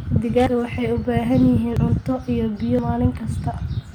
Digaagga waxay u baahan yihiin cunto iyo biyo maalin kasta.